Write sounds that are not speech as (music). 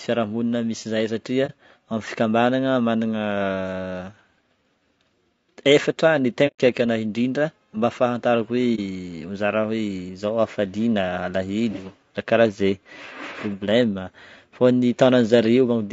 fiarahamonina misy zahay satria amin'ny fikambanagna magnana (hesitation) efatra ny tegna akaiky anah indrindra mba afahantarako hoe (hesitation) mizara hoe zao hafaliana, alahelo raha karaha zay, problema. Fô ny taonan'zareo magnodidigny